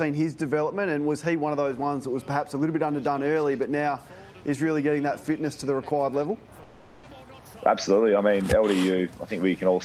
seen his development, and was he one of those ones that was perhaps a little bit underdone early, but now is really getting that fitness to the required level? Absolutely. I mean, LDU. I think we can all